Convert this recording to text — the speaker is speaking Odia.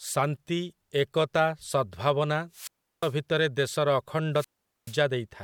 ଶାନ୍ତି, ଏକତା, ସଦଭାବନା, ଭିତରେ ଦେଶର ଅଖଣ୍ଡତାକୁ ଉର୍ଜ୍ଜା ଦେଇଥାଏ